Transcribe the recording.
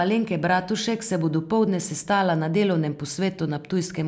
Alenke Bratušek se bo dopoldne sestala na delovnem posvetu na Ptujskem